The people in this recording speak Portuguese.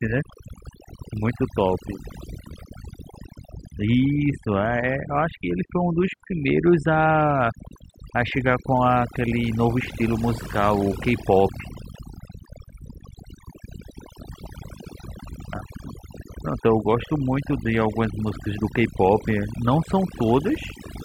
né? Muito top. Isso, é, é, eu acho que ele foi um dos primeiros a, a chegar com aquele novo estilo musical, o K-pop. tá? Pronto, eu gosto muito de algumas músicas do K-pop. Não são todas,